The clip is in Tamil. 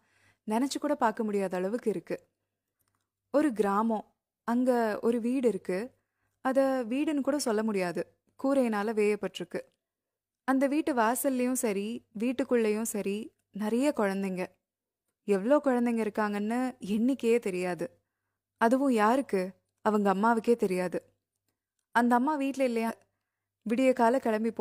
நினச்சி கூட பார்க்க முடியாத அளவுக்கு இருக்குது ஒரு கிராமம் அங்கே ஒரு வீடு இருக்குது அதை வீடுன்னு கூட சொல்ல முடியாது கூரையினால் வேயப்பட்டிருக்கு அந்த வீட்டு வாசல்லையும் சரி வீட்டுக்குள்ளேயும் சரி நிறைய குழந்தைங்க எவ்வளோ குழந்தைங்க இருக்காங்கன்னு எண்ணிக்கையே தெரியாது அதுவும் யாருக்கு அவங்க அம்மாவுக்கே தெரியாது அந்த அம்மா வீட்டில் இல்லையான்னா விடிய கால கிளம்பி